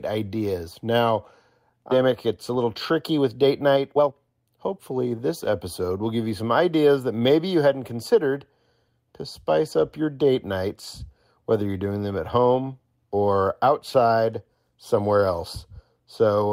ideas. Now, pandemic, it's a little tricky with date night. Well, hopefully, this episode will give you some ideas that maybe you hadn't considered to spice up your date nights, whether you're doing them at home or outside somewhere else. So